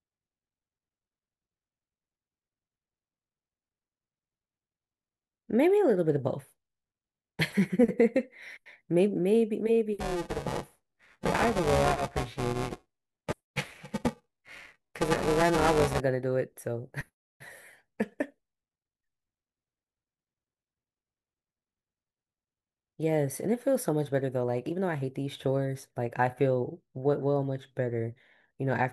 Maybe a little bit of both. Maybe maybe maybe a little bit of both. But either way, I appreciate it. Cause, I- cause I know I wasn't gonna do it, so. Yes, and it feels so much better though. Like even though I hate these chores, like I feel what well much better, you know, after